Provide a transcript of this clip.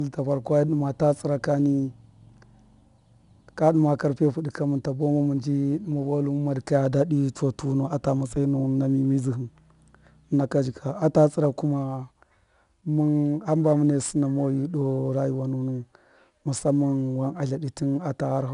ta vṫna hai dtu za tata chṫbai kanṫ ka dṫma karfe fṫdṫli munta bawan ma mun bṫ dima boll u ka muma daha piyatu a ta matsayi muwṫn na kuma hamba mṫne sṫna ji a tladṫ ka tsa yuk a munta kṫma tṫlpṫ, hamba mune sṫna moyu doo rayuwa musamman ja tladṫ